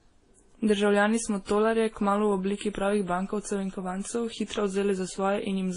Državljani smo tolarje, kmalu v obliki pravih bankovcev in kovancev, hitro vzeli za svoje in jim